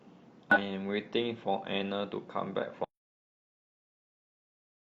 I am waiting for Anner to come back from